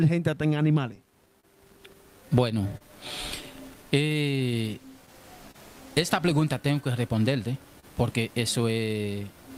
gente hasta en animales? Bueno, eh, esta pregunta tengo que responderte porque eso es